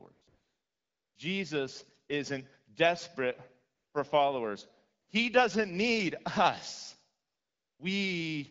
Jesus isn't desperate for followers, He doesn't need us. We